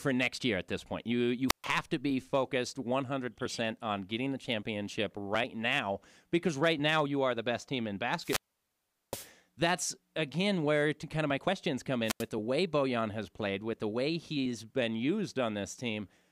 for next year at this point. You you have to be focused 100% on getting the championship right now because right now you are the best team in basketball. that's again where kind of my questions come with the way Bojan has played, with the way he's been used on this team.